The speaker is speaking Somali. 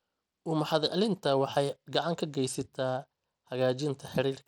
U mahadcelinta waxay gacan ka geysataa hagaajinta xiriirka.